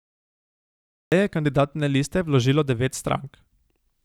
je kandidatne liste vložilo devet strank.